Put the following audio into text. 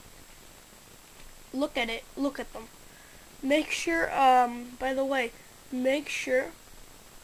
look at it look at them make sure um by the way make sure